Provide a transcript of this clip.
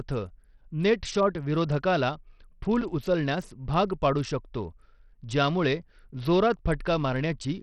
net shot विरोधकाला फूल उचलण्यास भाग पाडू शकतो, ज्यामुळे जोरात फटका मारण्याची